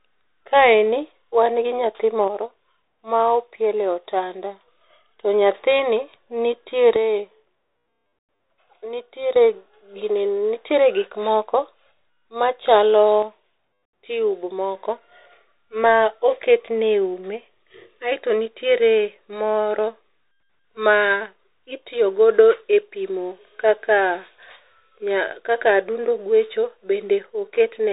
Kaeni, wan gi nyathi moro ma opiel e otanda. To nyathini, nitiere, nitiere gik moko machalo tube moko ma oketne e ume, aito nitiere moro ma itiyo godo e pimo kaka adundo gwecho, bende oketne